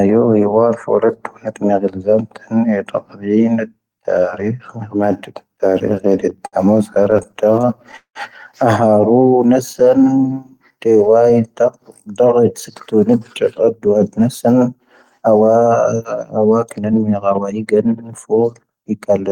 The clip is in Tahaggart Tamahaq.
ⵏⴰⵡⴰⴻ ⵡⴰ ⵢⵉⵜ ⵜⴰⵔⴰⴽ ⵀⴰⴷⵏⴰ ⴳⵉⵍⴱⴰⵏ ⵢⴻ ⵜⴰⴽⵡⵉⵔ ⵜⴰⵔⵉⴽ ⵢⵉⵜ ⵜⴰⵎⵓⴷ ⵣⴰⵔⴰⵜ ⴰⵀⴰ ⵀⴰⵔⵓⵏ ⵏⴰⵙⴰⵏ ⵜⴻ ⵡⴰⵉⵏ ⵜⴰⵇ ⵜⴰⴳⴰ ⵙⵉⵜⵜⵓⵏⴻⵜ ⵜⴰⵀⵓⴷⴷⵓ ⵀⴰⵜⵏⴻⵜ ⵀⴰⵡⵡⴰ ⴷⴻ ⵙⴰⵉ ⴼⴰⵜⵏⴻ ⴳⴰ ⵡⴻ ⵏⴰⵙⴰⴽ ⵏⴰⴼⵓⴷ ⴽⴰⵍⵉⵎⵓ ⵙⴰⵏⴰⴽ ⵀⴰⵡⴰ ⵎⵓⵙⴰⵏ ⵏⴰⵙⵔⴰ ⵏⴰⴼⴰⵏ ⴷⴰⴰⴷ ⵜⴰⵔⴻ ⴼⴰⵏⵉⴷ ⵢⴻⵜ ⴽⴰ ⵉ ⴷ